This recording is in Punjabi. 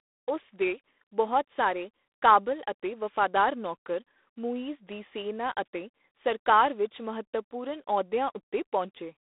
ਉਸ ਦੇ ਬਹੁਤ ਸਾਰੇ ਕਾਬਲ ਅਤੇ ਵਫ਼ਾਦਾਰ ਨੌਕਰ ਮੁਈਜ਼ ਦੀ ਸੈਨਾ ਅਤੇ ਸਰਕਾਰ ਵਿੱਚ ਮਹੱਤਵਪੂਰਨ ਅਹੁਦੀਆਂ ਉੱਤੇ ਪਹੁੰਚੇ।